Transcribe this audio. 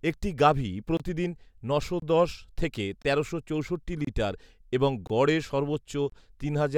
একটি গাভী প্রতিদিন নশো দশ থেকে তেরোশো চৌষট্টি লিটার এবং গড়ে সর্বোচ্চ তিন হাজার